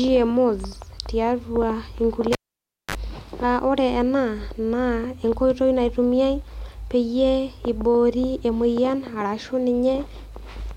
GMOs tiatua inkulie [aa] ore ena naa enkoitoi naitumiai peyie eiboori emoyan arashu ninye